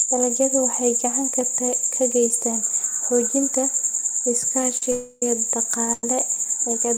Dalagyadu waxay gacan ka geystaan ??xoojinta iskaashiga dhaqaale ee ka